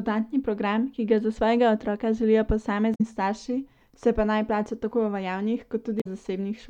Dodatni program, ki ga za svojega otroka želijo posamezni starši se pa naj plača tako v javnih kot tudi v zasebnih